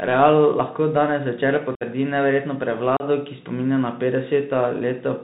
Real lahko danes zvečer potrdi neverjetno prevlado, ki spominja na petdeseta leta